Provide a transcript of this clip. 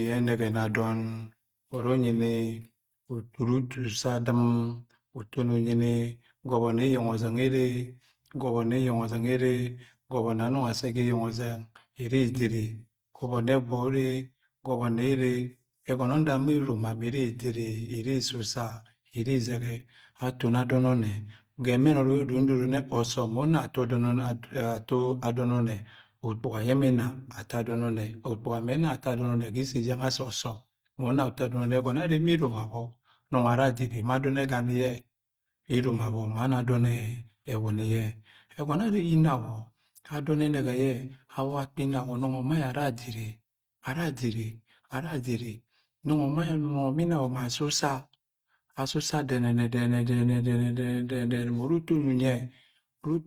ẹnẹsẹ ni adọn uru unyi ni uru uda usa adim unyi ni. Gọbọ ne̱ anonna assẹ ga eqeng ozẹng. Iri idiri. Gọbọ nẹ gwọ une, gọbọ nẹ ẹre Egọn nfẹ nda ma eromam iri idiri. Iri isusa, iri izẹgẹ. Atoni adọn o̱nne gu emẹn ọrọk ye odo ndoro nẹ osọm mu una ato adọn ọnnẹ. Ukpuga yẹ ẹmẹ ena ato adọn onnẹ. Ukpuga me ena yẹ ato adọn onnẹ ga ise jẹna ashi o̱so̱m mu una yẹ ato adon ọnne̱. Egọnọ yẹ arre ma erom anọ nọngọ ma ara adiri, ma adọn e̱gani ye, emo abọ ma ana adọn ẹwuni yẹ. Egọnọ yẹ ere ma inawọ, adọn ẹnẹgẹ yẹ, awa akpi inawo. Nọ ma ayẹ ara adiri ara adiri, ara afiri. Nọ ma inawo, ma asusa, asusa dẹnẹnẹ dẹnẹnẹ dẹnẹnẹ, dẹnẹnẹ, dẹnẹnẹ, dẹnẹnẹ mu uru uton uhyi ye, mu uru